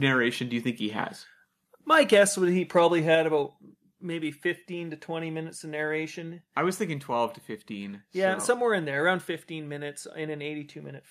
narration do you think he has? My guess would he probably had about maybe 15 to 20 minutes of narration. I was thinking 12 to 15. Yeah, so. somewhere in there, around 15 minutes in an 82 minute